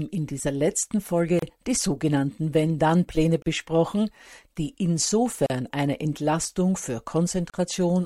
in dieser letzten Folge die sogenannten Wenn-Dann-Pläne besprochen, die insofern eine Entlastung für Konzentration